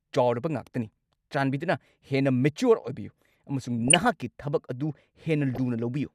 ꯆꯥꯎꯔꯕ ꯉꯥꯛꯇꯅꯤ! ꯆꯥꯟꯕꯤꯗꯨꯅ ꯍꯦꯟꯅ ꯃꯦꯆ꯭ꯌꯨꯔ ꯑꯣꯏꯕꯤꯌꯨ ꯑꯃꯁꯨꯡ ꯅꯍꯥꯛꯀꯤ ꯊꯕꯛ ꯑꯗꯨ ꯍꯦꯟꯅ ꯂꯨꯅ ꯂꯧꯕꯤꯌꯨ꯫